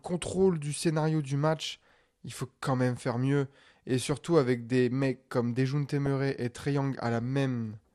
contrôle du scénario du match, il faut quand même faire mieux. Et surtout avec des mecs comme Dejun Temeré et Young à la même